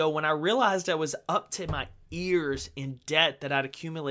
when I realized I was up to my years in debt that I'd accumulated